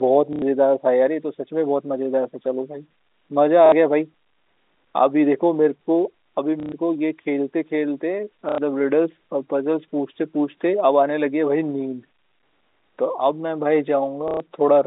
बहुत मजेदार था यार ये तो सच में बहुत मजेदार था चलो भाई मजा गया भाई अभी देखो मेरे को अभी मेरे को ये खेलते खेलते मतलब रिडल्स और पजल्स पूछते पूछते अब आने लगी है भाई नींद तो अब मैं भाई जाऊंगा थोड़ा